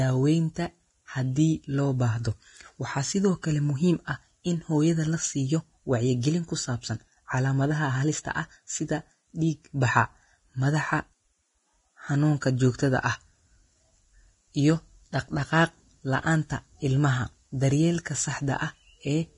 daaweynta haddii loo baahdo. Waxaa sidoo kale muhiim ah in hooyada la siiyo wacyigelin ku saabsan calaamadaha halista ah sida dhiig-baxa, madaxa xanuunka joogtada ah, iyo dhaqdhaqaaq la’aanta ilmaha. Daryeelka saxda ah ee